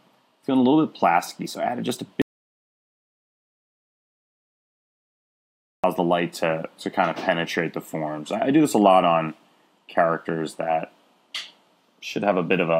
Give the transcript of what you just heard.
feeling a little bit plasticky, so I added just a bit allows the light to, to kind of penetrate the forms. I, I do this a lot on characters that should have a bit of a